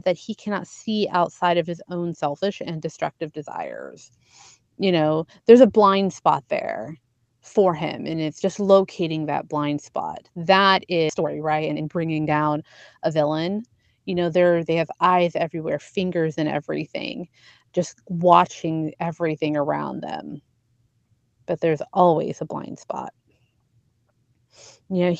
that he cannot see outside of his own selfish and destructive desires. You know, there's a blind spot there for him and it's just locating that blind spot that is story right and in bringing down a villain you know they're they have eyes everywhere fingers and everything just watching everything around them but there's always a blind spot you know